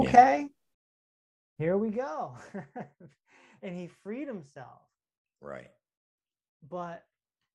Okay. Yeah. Here we go. and he freed himself. Right. But